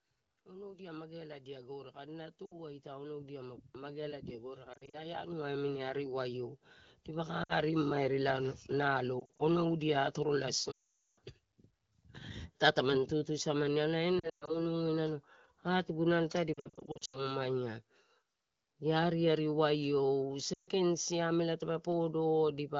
onoudia mageadia goreaikala, adina tuu ai ita, onoudia mageadia goreaika are ia anuani ari waio dipaka arimamari elae naio onoudia atorola soma ita tamani tutu samani elae inau elana onoue inau nalo atugu dipa peko somaia, ia ariary waiou saikain siamela tape podo dipa